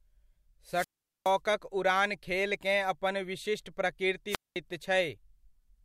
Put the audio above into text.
शटलकॉकक उड़ान खेलकेँ अपन विशिष्ट प्रकृति दैत छै।